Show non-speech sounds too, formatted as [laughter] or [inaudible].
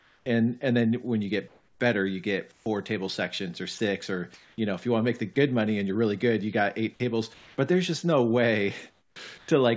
And and then when you get better, you get four table sections or six or you know, if you want to make the good money and you're really good, you got eight tables. But there's just no way [laughs] to like